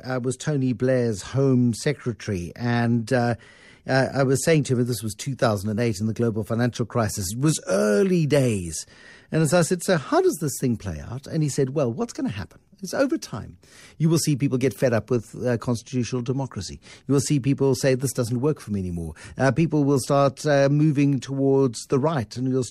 uh, was Tony Blair's Home Secretary, and. Uh, uh I was saying to him, this was 2008 in the global financial crisis, it was early days. And as I said, so how does this thing play out? And he said, well, what's going to happen it's over time. You will see people get fed up with uh, constitutional democracy. You will see people say, this doesn't work for me anymore. Uh, people will start uh, moving towards the right, and you'll